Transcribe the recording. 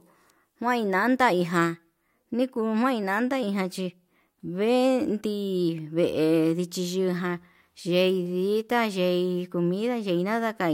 nikuanda iin já, ni kuu manaitan ján chí venti vee dichi yuján yeindita yei comida nikei naka